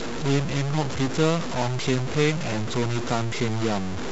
Lim Eng Hock Peter Ong Kian Peng and Tony Tan Keng Yam